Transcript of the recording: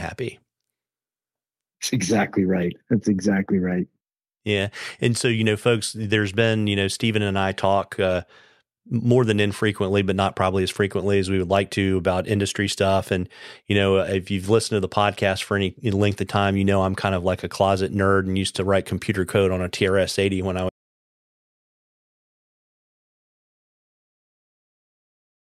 unhappy that's exactly right that's exactly right yeah. And so, you know, folks, there's been, you know, Stephen and I talk uh, more than infrequently, but not probably as frequently as we would like to about industry stuff. And, you know, uh, if you've listened to the podcast for any length of time, you know, I'm kind of like a closet nerd and used to write computer code on a TRS 80 when I was